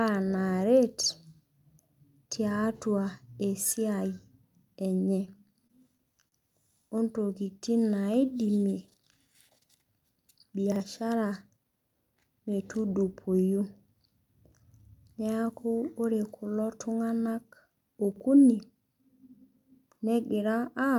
naaret tiatua esiai enye, o intokitin naidimie biashara metudupoyu. Neaku ore kulo tung'anak okuni, neggira